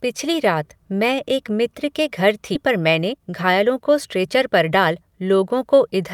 पिछली रात, मैं एक मित्र के घर थी, पर मैंने, घायलों को स्ट्रेचर पर डाल, लोगों को इधर